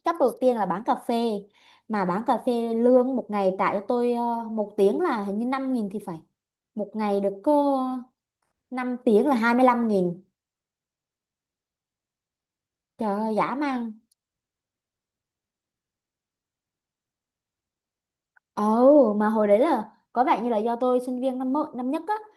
Job đầu tiên là bán cà phê. Mà bán cà phê lương một ngày trả cho tôi ờ, một tiếng là hình như 5.000 thì phải. Một ngày được có 5 tiếng là 25.000. Trời ơi, dã man. Ồ, mà hồi đấy là có vẻ như là do tôi sinh viên năm mộ, năm nhất á,